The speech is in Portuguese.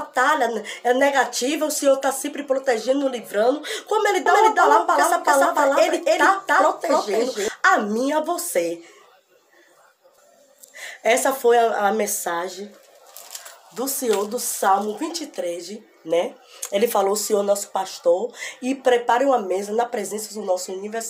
batalhas né, é negativa, o Senhor está sempre protegendo, livrando. Como Ele dá uma palavra, porque essa palavra Ele está protegendo a mim, a você. Essa foi a, a mensagem do Senhor do Salmo 23, né? Ele falou, Senhor nosso pastor, e prepare uma mesa na presença do nosso aniversário.